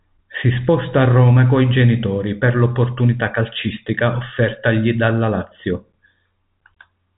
Si sposta a Roma coi genitori per l'opportunità calcistica offertagli dalla Lazio.